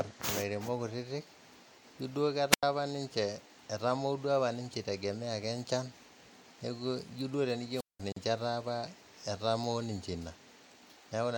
ilairemok kutiti ijo doi ketaa apa ninche etauoo dei apa ninche eitegemeya ake enchan naaku ijo dei teniin'orr ninche etaa apa etamoo ninche ina, naaku